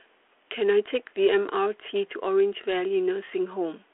Can I Take The M R T to Orange Valley Nursing Home